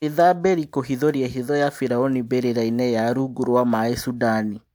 Mwithabĩ ri kũhithũria hitho ya biraũni mbĩ rĩ rainĩ ya rũngu rwa maĩ Sudani